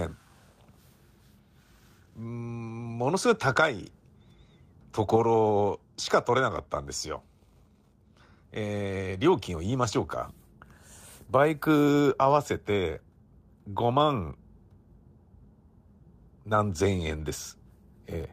うん、ものすごい高いところしか取れなかったんですよ。えー、料金を言いましょうか。バイク合わせて5万何千円です。え